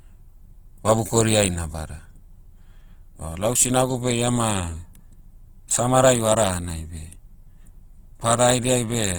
vabukori'ai na'bada. O lau sinagu beh iama, samarai varahanai beh, pada haidiai beh